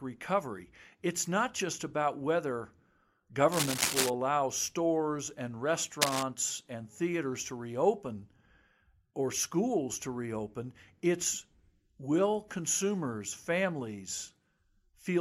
recovery. It's not just about whether governments will allow stores and restaurants and theaters to reopen or schools to reopen. It's will consumers, families feel